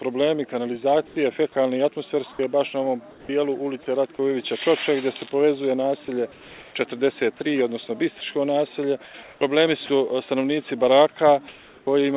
problemi kanalizacije, fekalne i atmosferske, baš na ovom dijelu ulice Ratka Ujevića Čoče, gdje se povezuje naselje 43, odnosno Bističko naselje. Problemi su e, stanovnici baraka, kojima